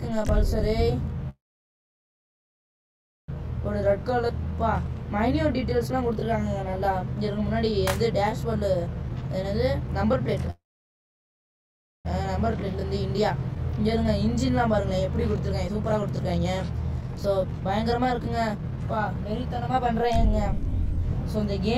இருக்குங்க பல்சரு ஒரு red colour பா மைன்யூட் டீட்டெயில்ஸ்லாம் கொடுத்துருக்காங்க நல்லா இதற்கு முன்னாடி வந்து டேஷ்போர்டில் என்னது நம்பர் பிளேட் நம்பர் பிளேட்லேருந்து இந்தியா இங்கே இருங்க இன்ஜின்லாம் பாருங்களேன் எப்படி கொடுத்துருக்காங்க சூப்பராக கொடுத்துருக்காங்க ஸோ பயங்கரமாக இருக்குங்க பா வெறித்தனமாக பண்ணுறேங்க ஸோ இந்த